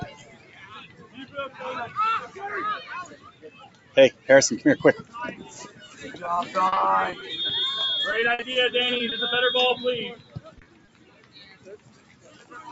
Hey, Harrison, come here quick. Good job, Don. Great idea, Danny. Just a better ball, please.